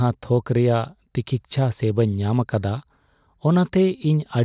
ᱛᱷᱚᱠ ᱨᱮᱭᱟᱜ ᱛᱤᱠᱤᱪᱪᱷᱟ ᱥᱮᱵᱟᱧ ᱧᱟᱢ ᱟᱠᱟᱫᱟ, ᱚᱱᱟᱛᱮ ᱤᱧ